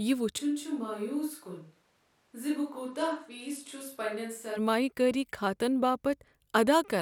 یہ وچھن چھ مایوس کن ز بہٕ کوتاہ فیس چھس پننین سرمایہ کٲری خاتن باپتھ ادا